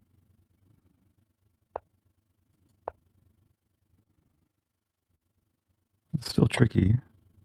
It's still tricky.